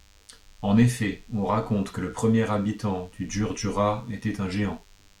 En effet, on raconte que le premier habitant du Djurdjura était un géant.